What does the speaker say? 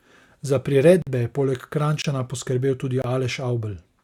Za priredbe je poleg Krajnčana poskrbel tudi Aleš Avbelj.